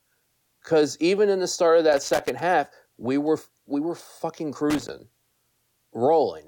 because even in the start of that second half, we were we were fucking cruising, rolling,